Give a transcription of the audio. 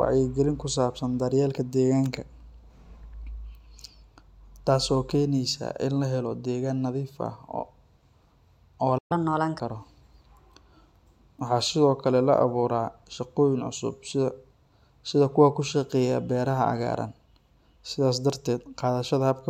wacyigelin ku saabsan daryeelka deegaanka, taas oo keenaysa in la helo deegaan nadiif ah oo la noolaan karo. Waxaa sidoo kale la abuuraa shaqooyin cusub sida kuwa ku shaqeeya beeraha cagaaran. Sidaas darteed, qaadashada habka